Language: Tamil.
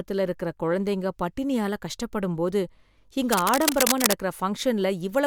இருக்கற குழந்தைங்க பட்டினியால கஷ்டப்படும்போது, இங்க ஆடம்பரமா நடக்கற ஃபங்ஷன்ல இவ்வளவு